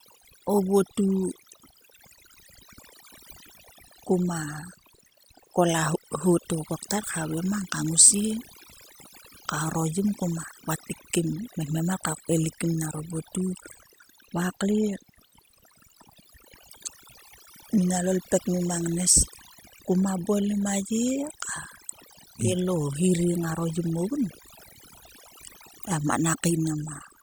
o votu kuma kol a ho to ku ktar havai mang ka ngousie karo yim he ku ma hemhem mar he kvat kaelik kim nginaro votu va kle minamlo ipek ngima ngnes kuma bolim a ye ka el o hi ri ngaro yum ogun. A manakain nama